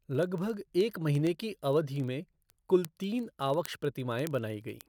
लगभग एक महीने की अवधि में कुल तीन आवक्ष प्रतिमाएं बनाई गईं।